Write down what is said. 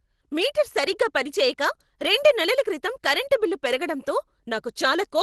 metre సరిగ్గా పనిచెయ్యక, రెండు నెలల క్రితం కరెంటు బిల్లు పెరగడంతో నాకు చాలా